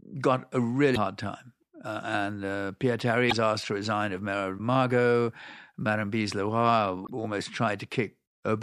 got a really hard time. Uh, and uh, Pierre Tari was asked to resign of Mère Margaux. Madame Bize-Leroy almost tried to kick